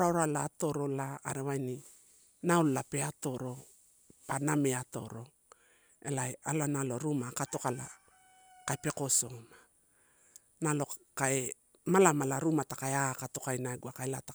oraora la atoro la waini naolola pe atoro pa nameatoro ela alai ruma aka to kala kai pek soma, nalo kai mala mala ruma taka akatokaina egu aka elae